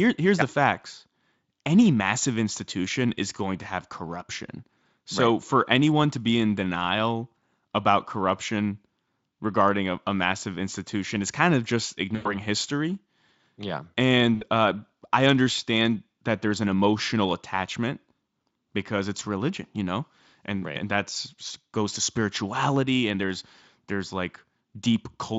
Here, here's yeah. the facts any massive institution is going to have corruption so right. for anyone to be in denial about corruption regarding a, a massive institution is kind of just ignoring history. Yeah. And uh, I understand that there's an emotional attachment because it's religion, you know, and right. and that's goes to spirituality and there's there's like deep